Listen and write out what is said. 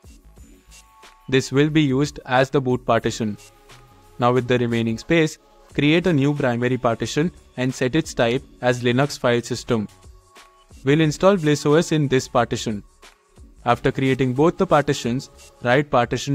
This will be used as the boot partition. Now with the remaining space, create a new primary partition and set its type as Linux file system. We'll install BlissOS in this partition. After creating both the partitions, write partition